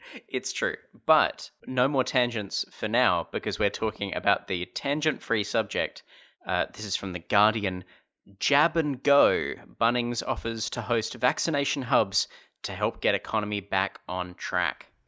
It's true, but no more tangents for now because we're talking about the tangent-free subject. Uh, this is from the Guardian. Jab and go. Bunnings offers to host vaccination hubs to help get economy back on track.